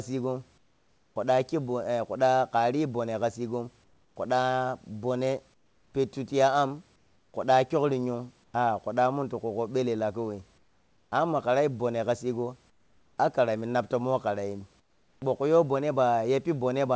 sigon kuda khi bo, eh, kuɗa, kariyi bone ka sigon, kuɗa bone pettu tiya am kuɗa kyukri yun ah, kuɗa muntikugo belela kowai ammakara yi bone ka sigo akaramin nop tomon whe kirayi. Bho kuyo bone yapi bone ba